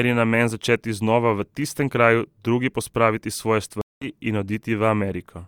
namen začeti znova v tistem kraju, drugi pospraviti svoje stvari in oditi v Ameriko.